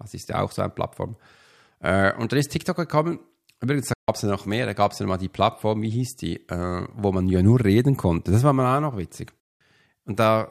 Das ist ja auch so eine Plattform. Äh, und dann ist TikTok gekommen Übrigens, da gab es ja noch mehr, da gab es ja noch mal die Plattform, wie hieß die, äh, wo man ja nur reden konnte. Das war mal auch noch witzig. Und da